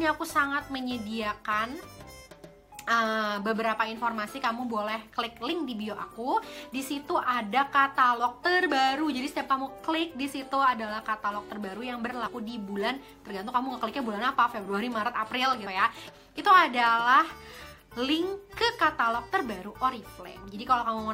aku sangat menyediakan uh, beberapa informasi kamu boleh klik link di bio aku. Di situ ada katalog terbaru. Jadi setiap kamu klik di situ adalah katalog terbaru yang berlaku di bulan tergantung kamu ngekliknya bulan apa, Februari, Maret, April gitu ya. Itu adalah link ke katalog terbaru Oriflame. Jadi kalau kamu mau